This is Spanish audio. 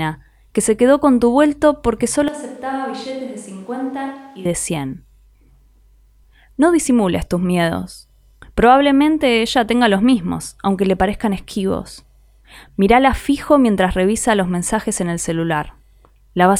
que se quedó con tu vuelto porque solo aceptaba billetes de 50 y de 100. No disimules tus miedos. Probablemente ella tenga los mismos, aunque le parezcan esquivos. Mírala fijo mientras revisa los mensajes en el celular. La vas